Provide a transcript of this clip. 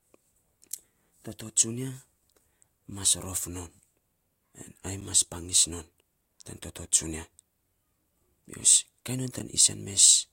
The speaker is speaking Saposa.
toto tsunia mas rof non, ai mas pangis non tan toto tsunia bikos kai non tan isen mes